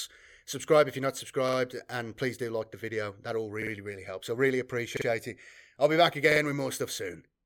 Subscribe if you're not subscribed, and please do like the video. That all really, really helps. I really appreciate it. I'll be back again with more stuff soon.